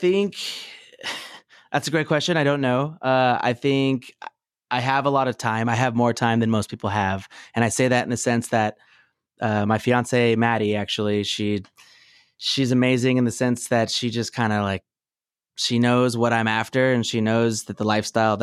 think that's a great question. I don't know. Uh, I think I have a lot of time. I have more time than most people have, and I say that in the sense that uh, my fiance Maddie actually she she's amazing in the sense that she just kind of like she knows what I'm after, and she knows that the lifestyle